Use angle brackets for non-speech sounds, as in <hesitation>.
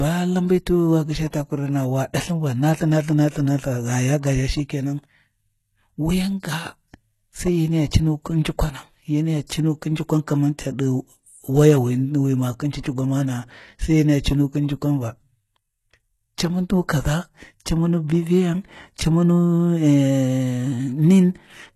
ba lambi tu wi wa gyisha ta kurdina wa di va <hesitation> gha ya ga ʒha shike nan, wiyan ga Sai yaniya cinu khin njukwana, yaniya cinu khin njukwana kaman ca di waya wani wi ma khin cici gwamana’a, sai yaniya cuni khin njukwan va camu nu kaza camu nu BVN, camu nu <hesitation> NIN